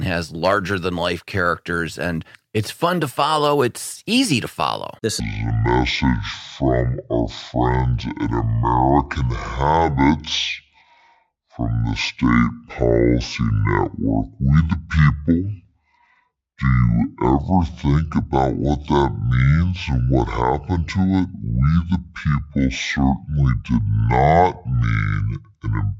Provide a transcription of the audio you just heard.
has larger than life characters and it's fun to follow. It's easy to follow. This is a message from our friends at American Habits from the State Policy Network. We the people do you ever think about what that means and what happened to it? We, the people, certainly did not mean an